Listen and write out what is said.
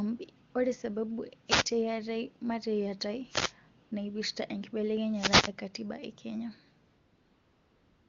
Mogambi:oresababu e teyiatai mateyatai naipirta enkibelekenyata e katiba e kenya.